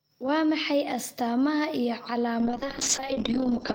Waa maxay astamaha iyo calaamadaha Pseudoainhumka?